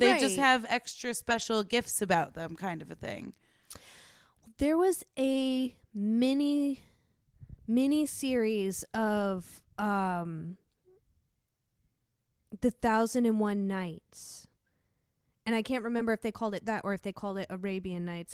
They right. just have extra special gifts about them, kind of a thing. There was a mini mini series of um the Thousand and One Nights. And I can't remember if they called it that or if they called it Arabian Nights.